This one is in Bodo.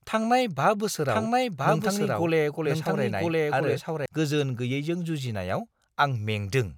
थांनाय 5 बोसोराव नोंथांनि गले-गले सावरायनाय आरो गोजोन गैयैजों जुजिनायाव आं मेंदों।